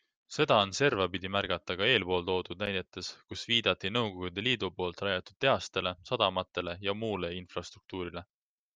Seda on servapidi märgata ka eelpool toodud näidetes, kus viidati Nõukogude Liidu poolt rajatud tehastele, sadamatele ja muule infrastruktuurile.